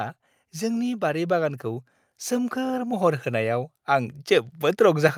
जोंनि बारि-बागानखौ सोमखोर महर होनायाव आं जोबोद